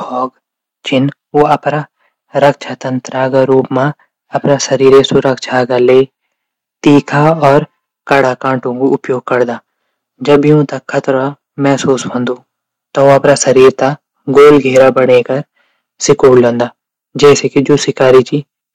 हेजहॉग छन उ अपड रक्षात्रंतक का रूप मा शरीर सुरक्षा लेकी तीखा और कडा काःटो उपयोग करदा। जब भी ऊंथै खतरा महसूस हूंदू तब ऊ अपड शरीर थै गोल घेरा बणैकी शिकुड लिंदा। जेसे की जू शिकारी च